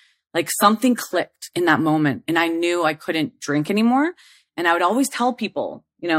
Like something clicked in that moment. And I knew I couldn't drink anymore. And I would always tell people, you